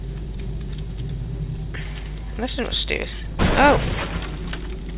This is mysterious. Oh!